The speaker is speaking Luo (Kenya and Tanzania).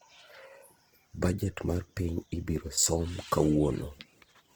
Baget mar piny ibiro som kawuono.